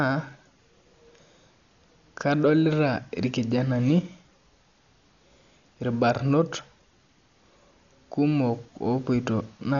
kadolita irkijanani, irbanot kumok opoito